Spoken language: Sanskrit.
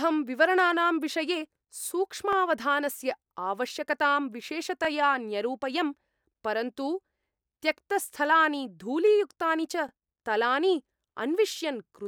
अहं विवरणानां विषये सूक्ष्मावधानस्य आवश्यकतां विशेषतया न्यरूपयं, परन्तु त्यक्तस्थलानि, धूलीयुक्तानि च तलानि अन्विष्यन्